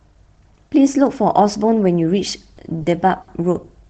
please look for Osborn when you reach Dedap Road